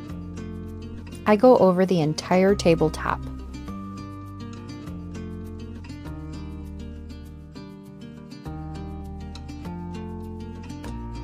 I go over the entire tabletop.